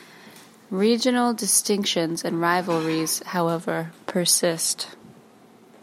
Regional distinctions and rivalries, however, persist.